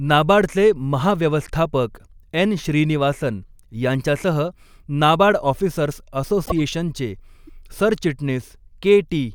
नाबार्डचे महाव्यवस्थापक एन श्रीनिवासन यांच्यासह नाबार्ड ऑफिसर्स असोसिएशनचे सरचिटणीस के टी.